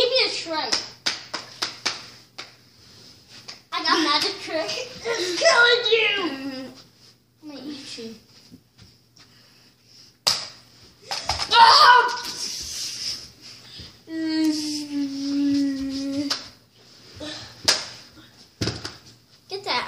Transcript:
me a strike. I got magic trick. It's killing you. I'm gonna eat you. Get that